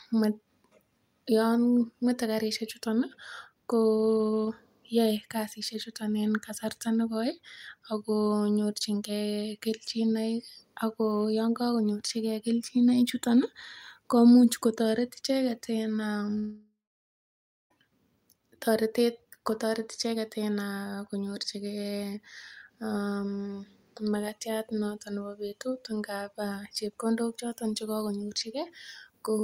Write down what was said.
yon mwete karisiek chuton ih koyoe kasisiek chuton en kasarta nekoi ih ako nyorchingee kelchinoik ako yon kakonyorchigee kelchinoik chuton ih komuch kotoret icheket en toretet kotoret icheket en korchigee makatiat noton nebo betut anan chepkondok choton chekakonyorchigee